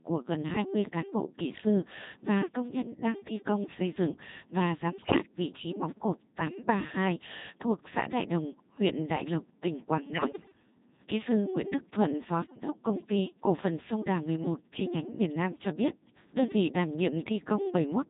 của gần 20 cán bộ kỹ sư và công nhân đang thi công xây dựng và giám sát vị trí móng cột 832 thuộc xã Đại Đồng, huyện Đại Lộc, tỉnh Quảng Nam. Kỹ sư Nguyễn Đức Thuận, Phó Giám đốc Công ty Cổ phần Sông Đà 11 chi nhánh miền Nam cho biết, Đơn vị đảm nhiệm thi công 71